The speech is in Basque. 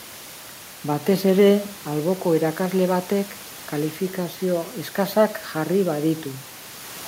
Batez ere alboko irakasle batek kalifikazio eskasak jarri baditu.